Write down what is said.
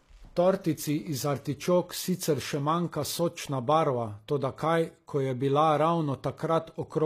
Tortici iz artičok sicer še manjka sočna barva, toda kaj, ko je bila ravno takrat okrog